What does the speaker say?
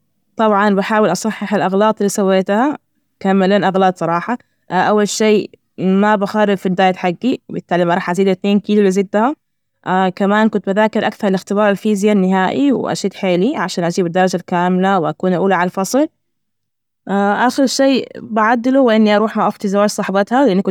طبعا بحاول أصحح الأغلاط اللي سويتها كان مليان أغلاط صراحة، أول شي ما بخرب في الدايت حجي، بالتالي ما رح أزيد 2 كيلواللى زدتها، كمان كنت بذاكر أكثر لإختبار، الفيزياء النهائي وأشد حيلي عشان أجيب الدرجة الكاملة وأكون الأولى على الفصل. آخر شي بعدله هو إني أروح مع اختى زواج صاحبتها، لإني كنت